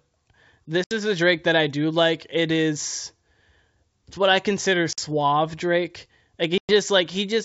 this is a Drake that I do like. It is it's what I consider suave Drake. Like he's just like he just